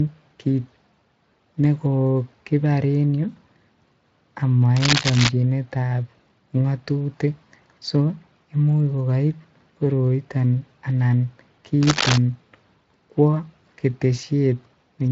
kiit nekokipar en yuu ama en chomchinet ab ngatutik. So, imuch kokoip koroiton anan kiiton kwo ketesiet